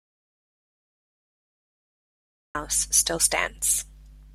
House, still stands.